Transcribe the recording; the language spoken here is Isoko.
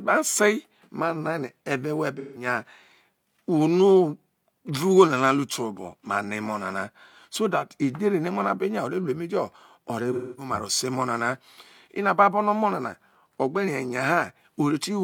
eve ngo nana lu te owe obo mano emo na na ino ababo no omo na na ogba rienya ha ore re ti wo